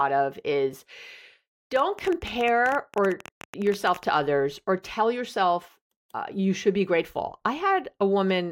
lot of is don't compare or yourself to others or tell yourself uh, you should be grateful. I had a woman